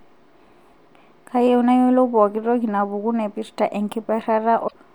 kayieu nayiolou pooki toki napuku naipirta enkiperrata